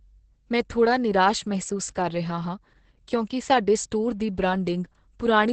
ਮੈਂ ਥੋੜ੍ਹਾ ਨਿਰਾਸ਼ ਮਹਿਸੂਸ ਕਰ ਰਿਹਾ ਹਾਂ ਕਿਉਂਕਿ ਸਾਡੇ ਸਟੋਰ ਦੀ ਬ੍ਰਾਂਡਿੰਗ ਪੁਰਾਣੀ